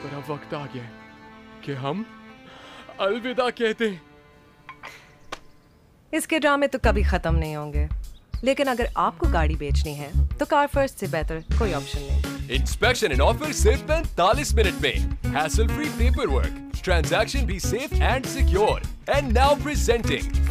पर अब वक्त आ गया है कि हम अलविदा कहते इसके ड्रामे तो कभी खत्म नहीं होंगे लेकिन अगर आपको गाड़ी बेचनी है तो कार फर्स्ट से बेहतर कोई ऑप्शन नहीं इंस्पेक्शन एंड ऑफर सिर्फ पैंतालीस मिनट में hassle free paper work transaction भी safe and secure and now presenting